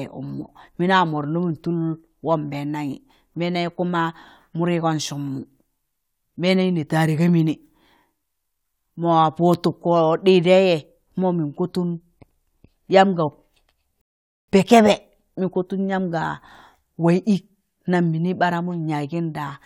mụdan dụmụn tụl wọb nbẹndamị mẹẹndanyiị kuma mụdịịgọn sụm mụ mẹndanyi nẹ tare ga mịnị mọ wa pụụtụ kọt daịzẹ mọ mịn kotun yaam ga pẹẹ kẹẹbẹ mịn kọtụn yaam ga waịz ịk nam mịnị ɓaaramụn yagịnda